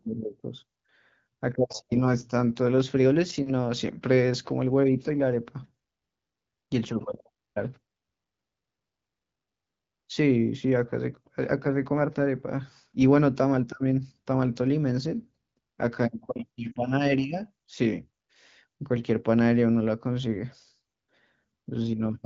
muy ricos. Acá sí no es tanto de los frijoles, sino siempre es como el huevito y la arepa y el chocolate. claro. Sí, sí, acá se, acá se come harta arepa. Y bueno, tamal también, tamal tolimense. Acá en cualquier panadería, sí, en cualquier panadería uno la consigue. Eso sí, no